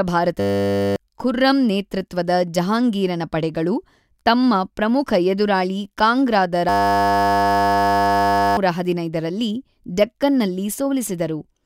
ಭಾರತದಲ್ಲಿ, ಖುರ್ರಂ ನೇತೃತ್ವದ ಜಹಾಂಗೀರನ ಪಡೆಗಳು ತಮ್ಮ ಪ್ರಮುಖ ಎದುರಾಳಿ ಕಾಂಗ್ರಾದ 1615ರಲ್ಲಿ ಡೆಕ್ಕನ್ ನಲ್ಲಿ ಸೋಲಿಸಿದರು,